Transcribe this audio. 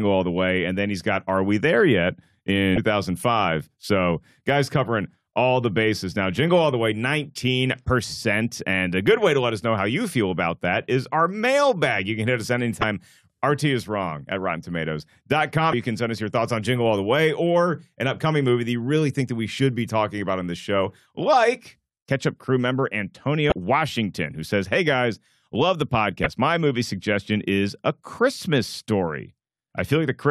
All the Way, and then he's got Are We There Yet in 2005. So guys covering all the bases. Now, Jingle All the Way, 19%. And a good way to let us know how you feel about that is our mailbag. You can hit us anytime. RT is wrong at RottenTomatoes.com you can send us your thoughts on Jingle All the Way or an upcoming movie that you really think that we should be talking about on this show, like Ketchup crew member Antonio Washington, who says, Hey guys, love the podcast. My movie suggestion is A Christmas Story. I feel like the critic